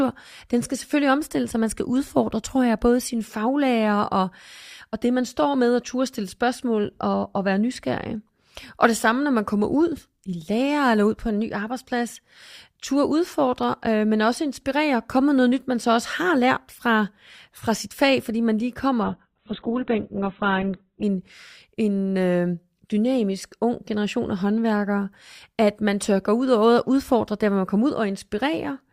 Den skal selvfølgelig omstilles, så man skal udfordre, tror jeg, både sine faglærer og, og det, man står med, at turde stille spørgsmål og, og være nysgerrig. Og det samme, når man kommer ud i lærer eller ud på en ny arbejdsplads. Tur udfordre, øh, men også inspirere, komme med noget nyt, man så også har lært fra, fra sit fag, fordi man lige kommer fra skolebænken og fra en en, en øh, dynamisk, ung generation af håndværkere, at man tør gå ud og udfordre, der man kommer ud og inspirerer.